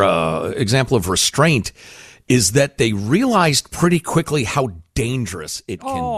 uh, example of restraint, is that they realized pretty quickly how dangerous it can oh,